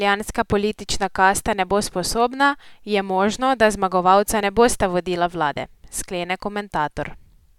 italijanska politična kasta ne bo sposobna, je možno, da zmagovalca ne bosta vodila vlade, sklene komentator.